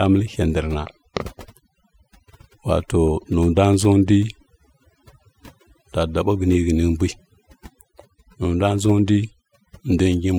məlhandrna mato nundua nʒa ndui ndua dabihəni hənimbui nundua nʒə